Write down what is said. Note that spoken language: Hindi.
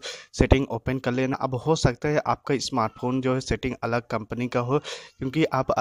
सेटिंग ओपन कर लेना अब हो सकता है आपका स्मार्टफोन जो है सेटिंग अलग कंपनी का हो क्योंकि आप